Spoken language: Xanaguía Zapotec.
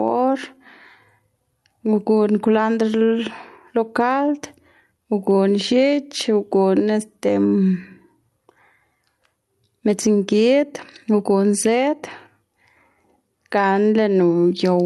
or, uguná kwlandr lo lo kald, uguná x̱ich, uguná este midzngid, uguná zëd gana lëꞌná uyowu.